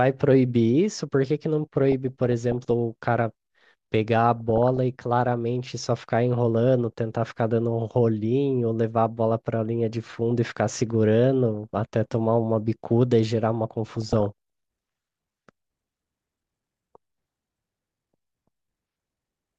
vai proibir isso, por que que não proíbe, por exemplo, o cara pegar a bola e claramente só ficar enrolando, tentar ficar dando um rolinho, levar a bola para a linha de fundo e ficar segurando até tomar uma bicuda e gerar uma confusão.